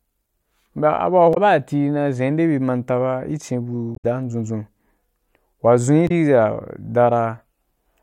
mba abu ba tati na zen ben de bi manta ba gi cin bu ndʒun ndʒun wadʒun ri ra dara